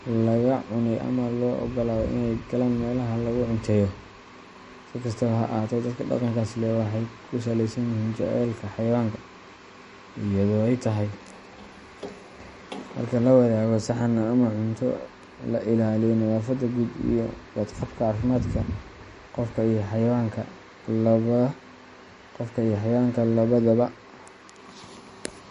laga cunay ama loo oggolaado inay galaan meelaha lagu cunteeyo. Si kastaba ha ahaatee, dadka dhaqankaas leh waxay ku saleynayaan jacaylka xayawaanka, iyadoo ay tahay in marka la wadaago saxan ama cunto, la ilaaliyo nadaafadda guud iyo badqabka caafimaadka qofka iyo xayawaanka labadaba.